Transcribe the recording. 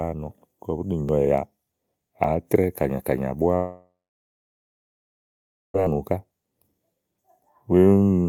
bàáa nɔ kɔ bú nì nyòowɛ̀ ya, àá trɛ́ɛ̀ kànyàkànyà búá nyraàùŋò ká. úni úni